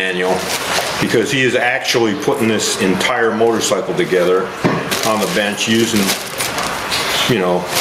manual because he is actually putting this entire motorcycle together on the bench using, you know,